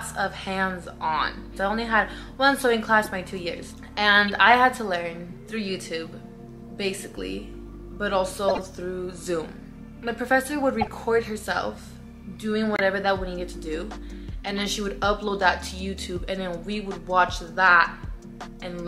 of hands-on. So I only had one sewing class my two years. And I had to learn through YouTube, basically, but also through Zoom. My professor would record herself doing whatever that we needed to do and then she would upload that to YouTube and then we would watch that and